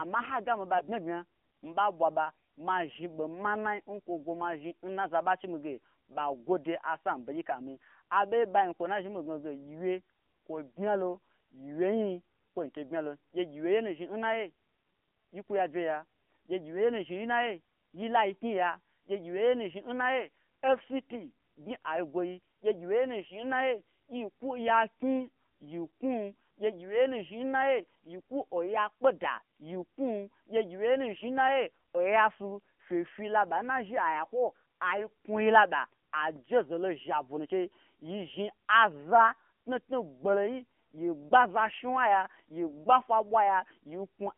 Amma nhagamiɓa bmyabmya miɓa ɓwaɓa mazhni ɓomanai nkwo gwo mazhni nna aza ɓachimige ɓa gwode asambegyika nmi. Aɓoye ɓanyi kwonunazhni mii gnaho ge gyiwye kwo bmyalo gyiwye nyii kwointo bmyalon. Gye gyiwye yenu zhni nnaiye yikwu yabye ya. gye gyiwye yenu zhniyi nnaiye yila yiknyiya gye gyiwye yenu zhniyi nnaiye fct gnyi aigwoyi. gye gyiwye yenu zhniyi nnaiye yikwu yaknyi yi knwu. gye gyiwye yenu zhniyi nnaiye yikwu oya kpeda yi knwu. gye gyiwye yenu zhniyi nnaiye oyasu fyefyi laɓa nnazhiayakwo ai knwuyi laɓa ai jezelo zhabui nu chei. yi zhni aza tnutnu gboloyi yi gbaza shniwna ya yi gbe afwabwaya yiknwu